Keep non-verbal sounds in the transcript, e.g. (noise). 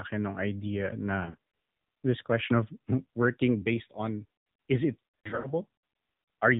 akin ng idea na this question of (laughs) working based on is it pleasurable? Are you